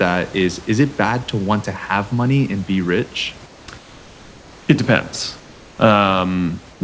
that is: Is it bad to want to have money and be rich? It depends. Um,